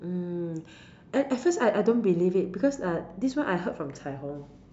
mm and at first I I don't believe it because uh this one I heard from Cai-Hong